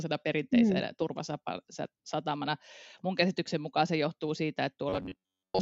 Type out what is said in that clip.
perinteisenä mm. turvasatamana. Mun käsityksen mukaan se johtuu siitä, että tuolla on nyt